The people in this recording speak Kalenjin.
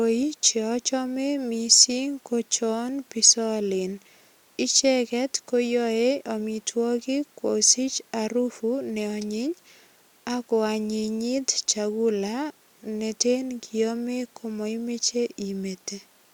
che achamei mising ko chopisalen. Icheget koyae amitwogik kosich arufu ne anyiny ak koanyinyit chagula nete ngiame ko maimeche imete.